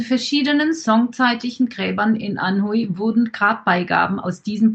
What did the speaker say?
verschiedenen song-zeitlichen Gräbern in Anhui wurden Grabbeigaben aus diesem